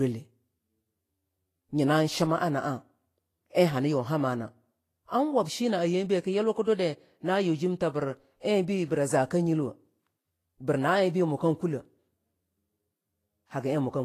gurule nyina shima a naa en hani yun hamnaa an web shina yambe ki yulwu kii due di na yu jim tabir en bii bir a zakakuleh hagi en mukan